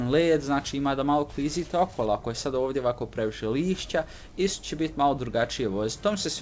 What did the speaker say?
led, znači ima da malo klizite okolo, ako je sad ovdje ovako previše lišća, isto će biti malo drugačije voze, to se